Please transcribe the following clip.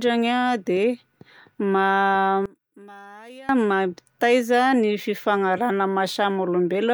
indrindrany a dia ma mahay mampitaiza ny fifanarahagna maha samy olombelogna